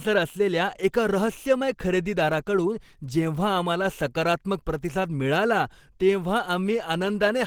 असलेल्या एका रहस्यमय खरेदीदाराकडून जेव्हा आम्हाला सकारात्मक प्रतिसाद मिळाला तेव्हा आम्ही आनंदाने